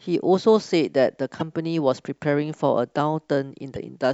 he also said that the company was preparing for a downturn in the